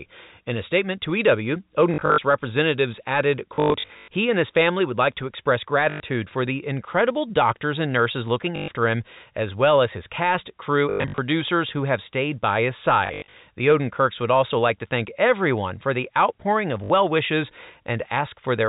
In a statement to EW, Odenkirk's representatives added, quote, "He and his family would like to express gratitude for the incredible doctors and nurses looking after him, as well as his cast, crew, and producers who have stayed by his side. The Odenkirks would also like to thank everyone for the outpouring of well wishes and ask for their